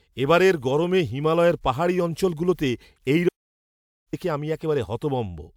এবারের গরমে হিমালয়ের পাহাড়ি অঞ্চলগুলোতে এইরকম দেখে আমি একেবারে হতভম্ব!